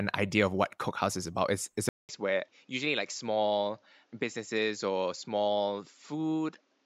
an idea of what Cookhouse is about, it's, it's a place where usually like small businesses or small food